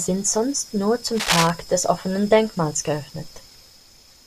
sind sonst nur zum Tag des offenen Denkmals geöffnet.